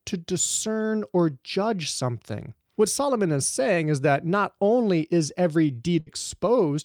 to discern or judge something. What Solomon is saying is that not only is every deed exposed